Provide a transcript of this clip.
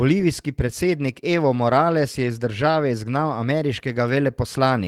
Bolivijski predsednik Evo Morales je iz države izgnal ameriškega veleposlanika.